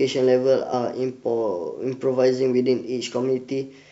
levels are improvising within each community